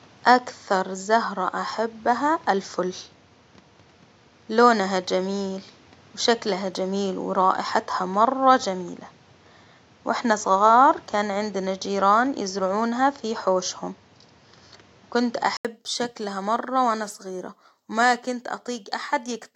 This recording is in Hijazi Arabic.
أكثر زهرة أحبها الفل ، لونها جميل وشكلها جميل ورائحتها مرة جميلة، وإحنا صغار كان عندنا جيران يزرعونها في حوشهم، وكنت أحب شكلها مرة وأنا صغيرة، وما كنت أطيق أحد يقطعها.